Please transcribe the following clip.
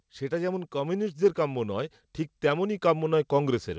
সেটা যেমন কমিউনিস্টদের কাম্য নয়, ঠিক, তেমনই কাম্য নয় কংগ্রেসেরও